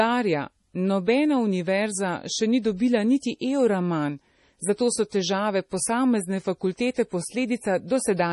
poudarja, nobena univerza še ni dobila niti evra manj, zato so težave posamezne fakultete posledica dosedanje